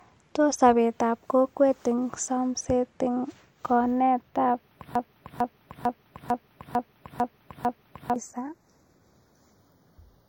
Tos Sabet ab kokwet en samset en konet ab garisa